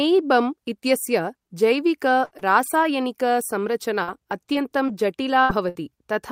मेयिबम् इत्यस्य जैविक रासायनिक संरचना अत्यन्तं जटिला भवति तथा